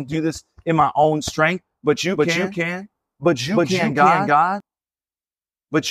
do this in my own strength, but you can. But you can, God. But